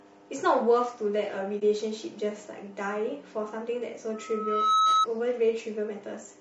it's not worth to let a relationship just like die for something that's so trivial like over very trivial matters